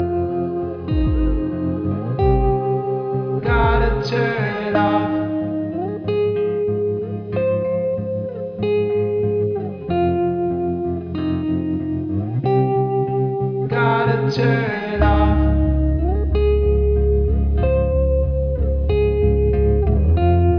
to turn it off. Gotta turn it off.